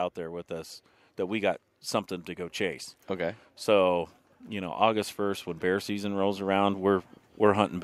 out there with us that we got something to go chase. Okay. So, you know, August first, when bear season rolls around, we're we're hunting